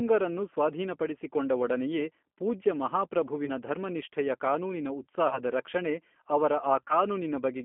ಕಳಿಂಗರನ್ನು ಸ್ವಾಧೀನಪಡಿಸಿಕೊಂಡ ಒಡನೆಯೇ, ಪೂಜ್ಯ ಮಹಾಪ್ರಭುವಿನ ಧರ್ಮನಿಷ್ಠೆಯ ಕಾನೂನಿನ ಉತ್ಸಾಹದ ರಕ್ಷಣೆ, ಅವರ ಆ ಕಾನೂನಿನ ಬಗೆಗಿನ